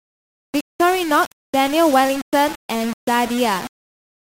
Victorinox Daniel Wellington and Sadia